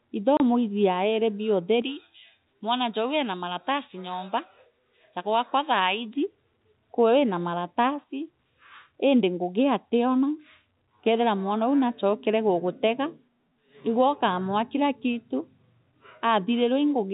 ithomo ibiaero biotheri mwanajou eena maratasi nyomba ja gwakwa thaiiji kwiwo wina maratasi inda ngugi ationa ukeothira mwanou naachokere gugtega igwookamua kila kitu aathirirwa ii ngugi